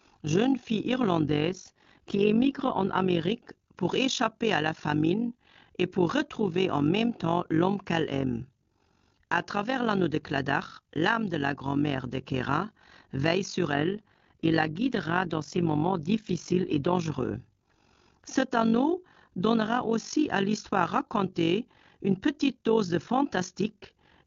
jeune fille irlandaise qui émigre en Amérique pour échapper à la famine et pour retrouver en même temps l'homme qu'elle aime. À travers l'anneau de Cladach, l'âme de la grand-mère de Kera veille sur elle et la guidera dans ces moments difficiles et dangereux. Cet anneau donnera aussi à l'histoire racontée une petite dose de fantastique